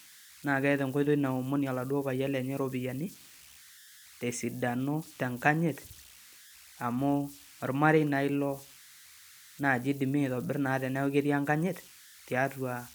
naa keeta enkoitoi naomonie oladuo payian lenye ropiyiani tesidano tenkanyit amu ormarei naa ilo laa kaidim aoribira teneeku naa ketii enkanyit tialo